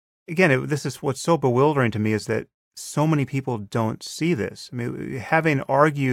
again, it, this is what's so bewildering to me is that so many people don't see this. I mean, having argued